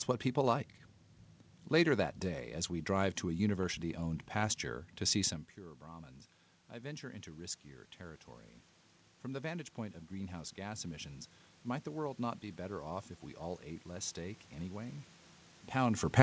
what people like. Later that day, as we drive to a university owned pasture to see some pure Brahmins, I venture into riskier territory. From the vantage point of greenhouse gas emissions, might the world not be better off if we all ate less steak anyway? Pound for